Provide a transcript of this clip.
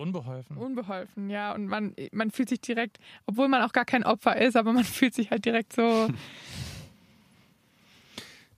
unbeholfen. Unbeholfen, ja. Und man, man fühlt sich direkt, obwohl man auch gar kein Opfer ist, aber man fühlt sich halt direkt so.